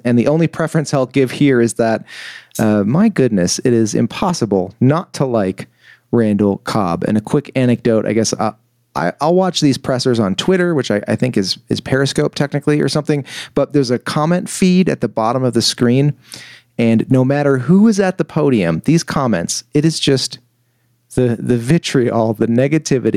and the only preference I'll give here is that, uh, my goodness, it is impossible not to like Randall Cobb. And a quick anecdote, I guess. Uh, I, will watch these pressers on Twitter, which I, I, think is is Periscope technically or something. But there's a comment feed at the bottom of the screen, and no matter who is at the podium, these comments, it is just the the vitriol, the negativity,